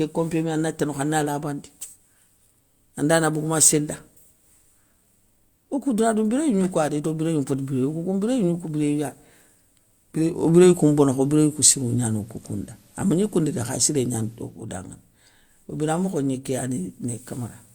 kompé mé ana ténékhou ana labandi, anda na bogou ma séla, okou douna dou mbiréyou gni kouyadé ito biréyou mpéti biréyou, okou koun mbiréyou gni kou biréyou ya dé, biré o biréyou kouma bono kha o biréyou kou sirou gnani okou koun nda, amagni koundou dé khassiré tokou koun danŋané. O biramokho gni kéyani né kamara.